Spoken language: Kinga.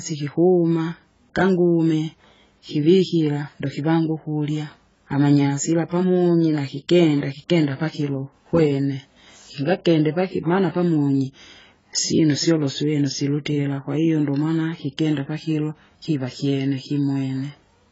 kikuma, gangume kivikira ndokivanga ukurya, amanyasi ila pamunyi nakikenda kikenda pakilo uhwene. Kingakede paki- maana pamunyi, isyinu syolo suwena usirutira kwahiyo ndomana kikenda pakilo, kiva kyene kimene.